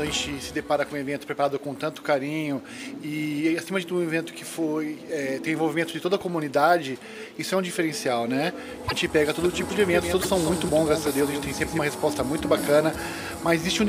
a gente se depara com um evento preparado com tanto carinho e, acima de tudo, um evento que foi é, tem envolvimento de toda a comunidade, isso é um diferencial, né? gente pega todo tipo de eventos, todos são muito bons, graças a Deus, a gente tem sempre uma resposta muito bacana, mas existe um